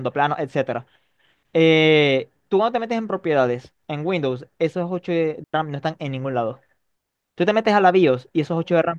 segundo plano, etcétera. Eh, tú cuando te metes en propiedades, en Windows, esos 8 de de RAM no están en ningún lado. Tú te metes a la BIOS y esos ocho de RAM